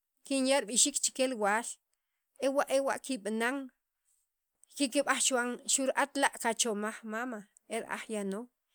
kinya' rib'ixiik chikya li wal ewa' ewa' kib'anan kikb'aj chuwan xu' ra'at kachomaj mama e ra'aj ya no